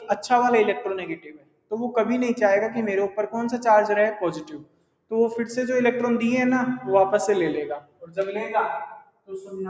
अच्छा वाला इलेक्ट्रोनेगेटिव है तो वो कभी नहीं चाहेगा कि मेरे ऊपर कौन सा चार्ज रहे पॉजिटिव तो वो फिर से जो इलेक्ट्रॉन दिए हैं ना वो वापस से ले लेगा और जब लेगा तो सुनना